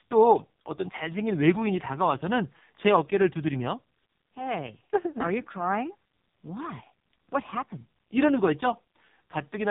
또 어떤 잘생긴 외국인이 다가와서는 제 어깨를 두드리며 Hey, are you crying? Why? What happened? 이러는 거 있죠? 가뜩이나